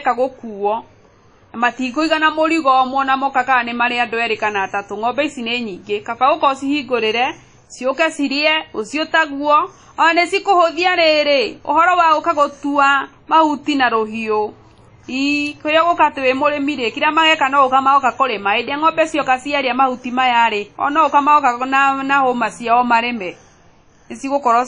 gũkuo, na matikũigana mũrigo ũmwe ona moka ka nĩ marĩ andũ erĩ kana atatũ, ng'ombe ici nĩ nyingĩ, kaba gũka ũcihingũrĩre, ciũke cirĩe, rũciũ taguo, na nĩcikũhũthia rĩrĩ, ũhoro wa gũka gũtua mahuti na rũhiũ, i kĩrĩa ũgwĩka wĩ mũrĩmi rĩ, kĩrĩa mageka no gũka magoka kũrĩma, hĩndĩ ĩrĩa ng'ombe cioka ciarĩa mahuti maya rĩ, o nogũka magoka na hũma ciao marĩme, nĩcigũkorwo